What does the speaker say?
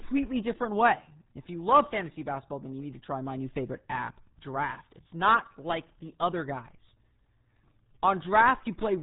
completely different way. If you love fantasy basketball, then you need to try my new favorite app, Draft. It's not like the other guys. On Draft, you play